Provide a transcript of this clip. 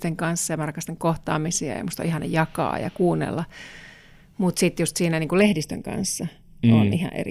kanssa ja mä rakastan kohtaamisia ja musta on ihana jakaa ja kuunnella. Mutta sitten just siinä niin kuin lehdistön kanssa mm. on ihan eri